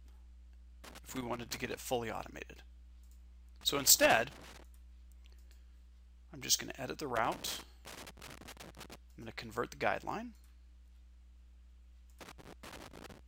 if we wanted to get it fully automated. So instead, I'm just going to edit the route. I'm going to convert the guideline.